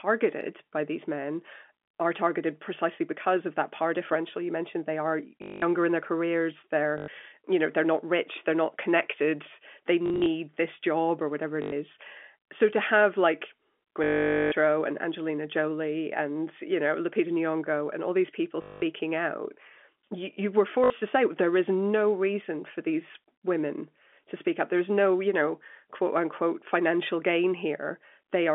targeted by these men are targeted precisely because of that power differential you mentioned they are younger in their careers they're you know they're not rich they're not connected they need this job or whatever it is so to have like Gwyneth Paltrow and Angelina Jolie and, you know, Lupita Nyong'o and all these people speaking out, you, you were forced to say there is no reason for these women to speak up. There's no, you know, quote unquote financial gain here. They are